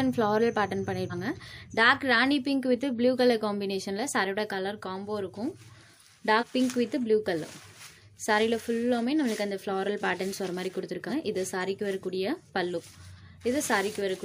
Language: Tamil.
அண்ட் ஃப்ளாரல் பேட்டர்ன் பண்ணியிருப்பாங்க dark Rani pink with blue colour காம்பினேஷனில் சாரியோட கலர் காம்போ இருக்கும் dark pink with blue colour சாரியில் ஃபுல்லுமே நம்மளுக்கு அந்த ஃப்ளாரல் பேட்டர்ன்ஸ் வர மாதிரி கொடுத்துருக்காங்க இது சாரிக்கு வரக்கூடிய பல்லு இது சாரிக்கு வரக்கூடிய